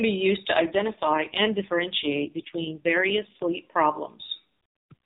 be used to identify and differentiate between various sleep problems.